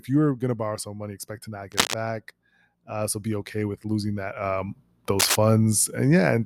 if you're going to borrow some money, expect to not get it back. Uh, so be okay with losing that um, those funds and yeah and